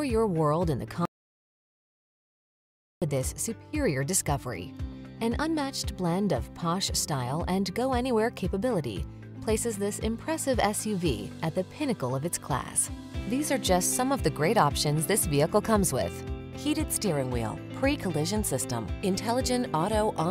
your world in the confidence with this superior discovery. An unmatched blend of posh style and go-anywhere capability places this impressive SUV at the pinnacle of its class. These are just some of the great options this vehicle comes with. Heated steering wheel, pre-collision system, intelligent auto